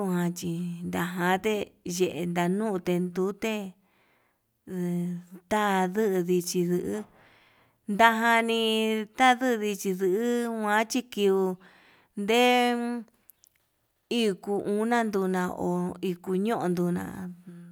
chí, ndajate yee yanute endute ta'a nduu ndichi luu ndajani naduu ndichi luu njuan chi kiu, nde inkuu una nduana ho'o ikoñun nduna